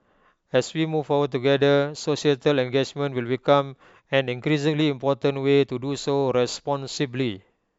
as we move forward together societal engagement will become an increasingly important way to do so responsibly